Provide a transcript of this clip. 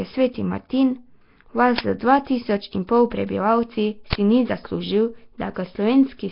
Sveti Martin vas z dva tisoč in pol prebivalci, si ni zaslužil, da ga slovenski